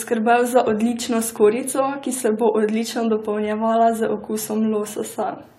poskrbel za odlično skorjico, ki se bo odlično dopolnjevala z okusom lososa.